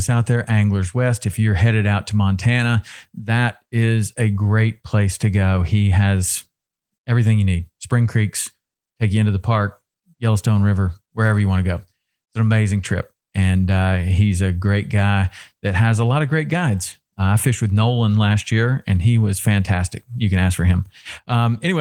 out there, Anglers West. If you're headed out to Montana, that is a great place to go. He has everything you need spring creeks, take you into the park, Yellowstone River, wherever you want to go. It's an amazing trip. And uh, he's a great guy that has a lot of great guides. Uh, I fished with Nolan last year and he was fantastic. You can ask for him. Um, anyway,